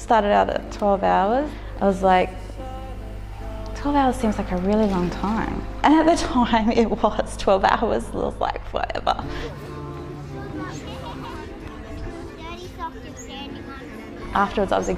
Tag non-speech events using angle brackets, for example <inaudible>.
started out at 12 hours. I was like, 12 hours seems like a really long time. And at the <laughs> time it was, 12 hours it was like forever. Afterwards I was